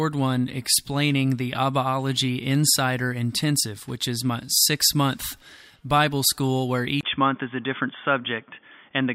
one explaining the Abbaology Insider Intensive, which is my six month Bible school where each month is a different subject. And the